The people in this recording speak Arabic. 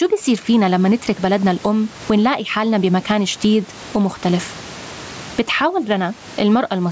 بيصير فينا لما نترك بلدنا الأم ونلاقي حالنا بمكان جديد ومختلف بتحاول رنا المرأة